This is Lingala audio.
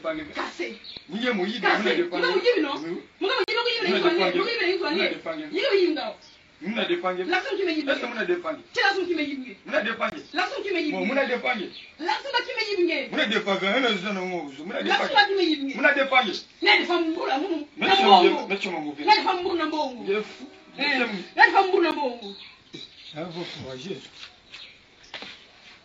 defanga kase niye muyidi muna defanga muna muyidi no muna muyidi ko yibira ko yibira ko muna defanga yibira yinga muna depange lakson kime yibuye lakson muna depange tela son kime yibuye muna depange lakson kime yibuye muna depange lakson muna defanga yana zuwa na mu zu muna defanga muna defanga na defa mbura mu na mbongo na chuma mu na defa mbura na mbongo na defa mbura na mbongo hapo kwa Yesu